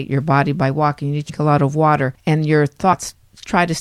your body by walking. You need drink a lot of water. And your thoughts try to